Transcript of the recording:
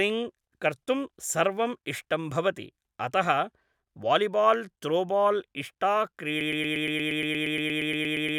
कर्तुं सर्वम् इष्टं भवति अतः वालिबाल् त्रोबाल् इष्टा क्रीडा